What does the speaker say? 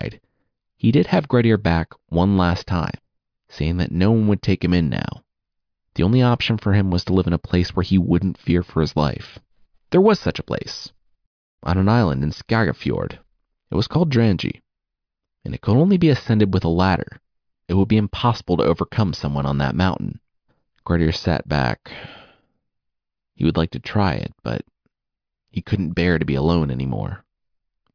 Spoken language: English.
He did have Grettir back one last time, saying that no one would take him in now. The only option for him was to live in a place where he wouldn't fear for his life. There was such a place, on an island in Skagafjord. It was called Drangey, and it could only be ascended with a ladder. It would be impossible to overcome someone on that mountain. Grettir sat back. He would like to try it, but he couldn't bear to be alone anymore,